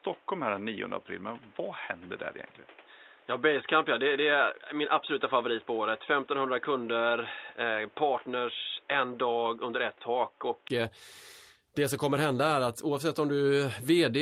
Stockholm här den 9 april, men vad händer där egentligen? Ja, Basecamp ja, det, det, är min absoluta favorit på året. 1500 kunder, eh, partners, en dag under ett tak och eh, det som kommer hända är att oavsett om du är VD,